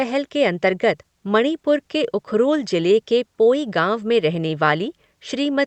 पहल के अंतर्गत मणिपुर के उखरूल जिले के पोई गाँव में रहने वाली श्रीमती